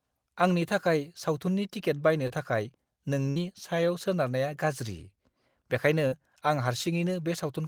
आंनि थाखाय सावथुननि टिकेट बायनो थाखाय नोंनि सायाव सोनारनाया गाज्रि, बेनिखायनो आं हारसिङैनो बे सावथुनखौ